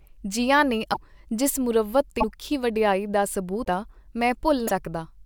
ਜ਼ਿਆ ਨੇ ਜਿਸ ਮੁਰੱਵਤ ਤੇ ਮਨੁੱਖੀ ਵਡਿਆਈ ਦਾ ਸਬੂਤ ਦਿੱਤਾ, ਮੈਂ ਭੁੱਲ ਸਕਦਾ.